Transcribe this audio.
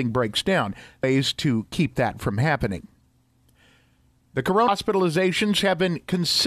breaks down. ways to keep that from happening. The coronavirus hospitalizations have been